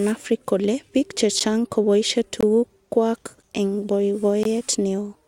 panafric kole bik chechang koboishe tukuk. kwaak eng boiboyet neo .